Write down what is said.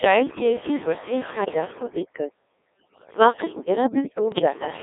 Child care کے بڑھتے اخراجات کو دیکھ کر واقعی میرا دل ٹوٹ جاتا ہے۔